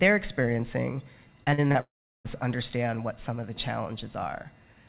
they're experiencing, and in that understand what some of the challenges are